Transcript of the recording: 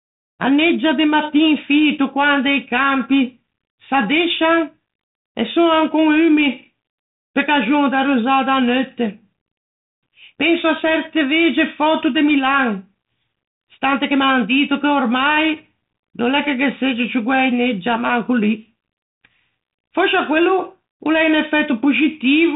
A neggia de mattin fito, quande i campi s'addescian e son ancon umii pe caxon da rozâ da neutte. Penso à çerte vegie föto de Milan, stante che m'an dito che ormai no l'é che ghe segge ciù guæi neggia manco lì. Fòscia quello o l'é un effetto poxitivo